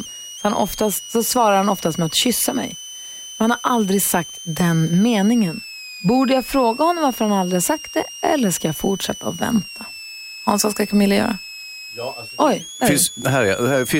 så, han oftast, så svarar han oftast med att kyssa mig. Men han har aldrig sagt den meningen. Borde jag fråga honom varför han aldrig sagt det eller ska jag fortsätta att vänta? Hans, vad ska Camilla göra? Alltså, det. här, finns